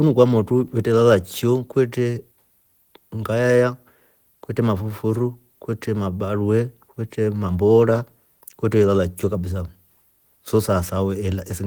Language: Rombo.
kunu kwamotru vetre lalachio kwetre ngayaya, kwetre mafufuru. kwetre mabarwe. kwetre mamboora. kwetre ilala kabisa fo so saa sao